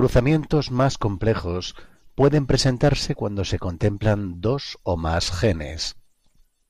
Cruzamientos más complejos pueden presentarse cuando se contemplan dos o más genes.